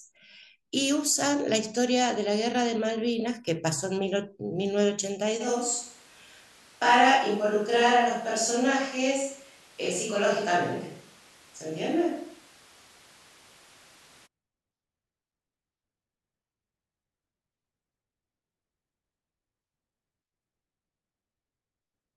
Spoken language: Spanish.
y usan la historia de la Guerra de Malvinas, que pasó en mil novecientos ochenta y dos para involucrar a los personajes eh, psicológicamente. ¿Se entiende?